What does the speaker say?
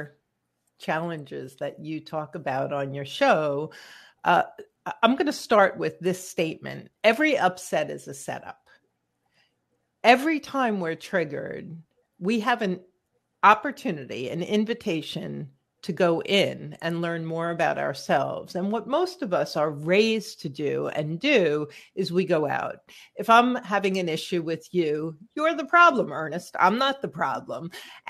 challenges that you talk about on your show. Uh, I'm going to start with this statement every upset is a setup. Every time we're triggered, we have an opportunity, an invitation to go in and learn more about ourselves. And what most of us are raised to do and do is we go out. If I'm having an issue with you, you're the problem, Ernest. I'm not the problem.